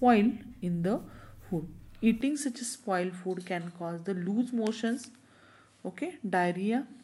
spoil in the food eating such a spoiled food can cause the loose motions okay diarrhea